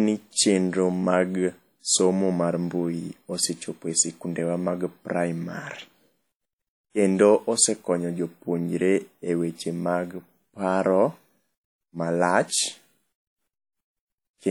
ni somo mar mbui osechopo esikundewa mag praimar. Kendo osekonyo jopuonjre eweche mag paro malach